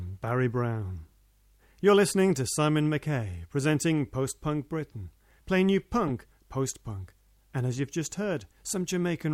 Barry Brown. You're listening to Simon McKay presenting Post Punk Britain, playing you punk, post punk, and as you've just heard, some Jamaican